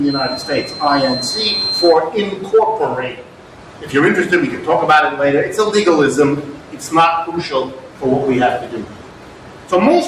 the United States, INC, for incorporate. If you're interested, we can talk about it later. It's a legalism. It's not crucial for what we have to do. So most